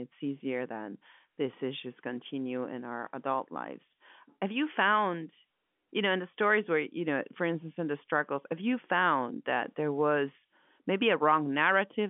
it's easier than these issues continue in our adult lives have you found you know in the stories where you know for instance in the struggles have you found that there was maybe a wrong narrative